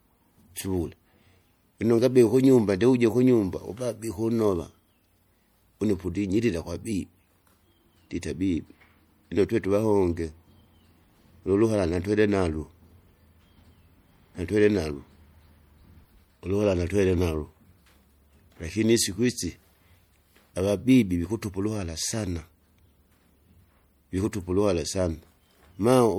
sula inongabe kunyumba ndiuja kunyumba upapa ikunova. Une pondinyirira kwabibi ndita bibi ndinatwe tuvahonge nuluhara natwelenalu natwelenalu, uruhara natwelenalu, alkaini isiku sisi avabibi vikutupa uruhara sanna, vikutupa uruhara sana, maa